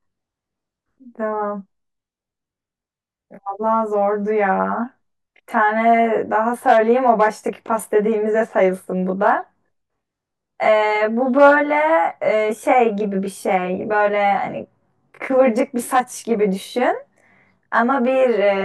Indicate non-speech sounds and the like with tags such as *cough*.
*laughs* Tamam. Allah zordu ya. Bir tane daha söyleyeyim o baştaki pas dediğimize sayılsın bu da. Ee, bu böyle e, şey gibi bir şey. Böyle hani kıvırcık bir saç gibi düşün. Ama bir